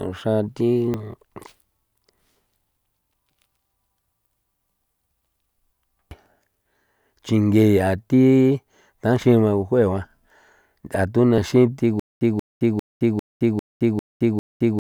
xra thi chinge ya thi tanxiba gujueba nth'a tunaxi thigu